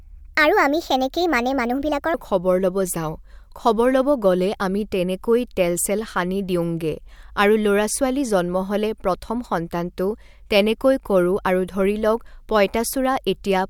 আৰু আমি সেনেকেই মানে মানুহবিলাকৰ খবৰ ল'ব যাওঁ খবৰ ল'ব গ'লে আমি তেনেকৈ তেল চেল সানি দিওঁংগে আৰু ল'ৰা ছোৱালী জন্ম হ'লে প্ৰথম সন্তানটো তেনেকৈ কৰোঁ আৰু ধৰি লওক পঁইতাচোৰা এতিয়া